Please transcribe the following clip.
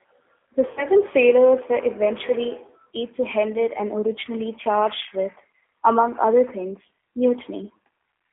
The seven sailors were eventually apprehended and originally charged with, among other things, mutiny.